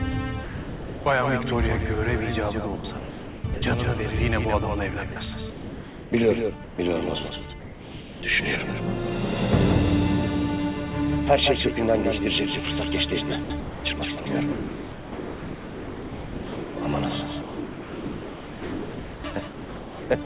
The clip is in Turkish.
Bayan Victoria görev icabı da olsa canını verir yine bu adamla evlenmez. Biliyorum, biliyorum Oswald. Düşünüyorum. Her şey kökünden değiştirecek bir fırsat geçti elime. Kaçırmak istemiyorum. Ama nasıl?